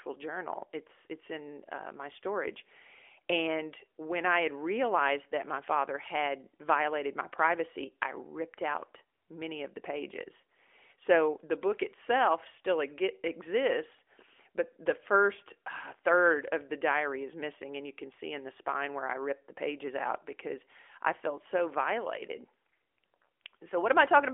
journal. It's it's in uh, my storage and when I had realized that my father had violated my privacy, I ripped out many of the pages. So the book itself still exists, but the first uh, third of the diary is missing. And you can see in the spine where I ripped the pages out because I felt so violated. So, what am I talking